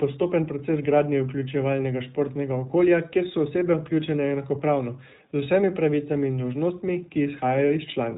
postopen proces gradnje vključevalnega športnega okolja, kjer so osebe vključene enakopravno, z vsemi pravicami in dolžnostmi, ki izhajajo iz članstva.